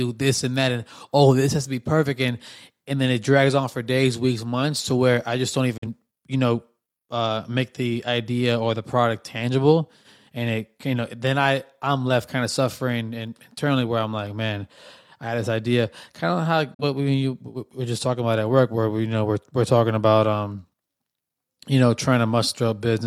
do this and that and oh this has to be perfect and and then it drags on for days weeks months to where I just don't even you know uh, make the idea or the product tangible and it you know then I I'm left kind of suffering and internally where I'm like man I had this idea, kind of how what we were just talking about at work, where we you know we're we're talking about um, you know, trying to muster up business,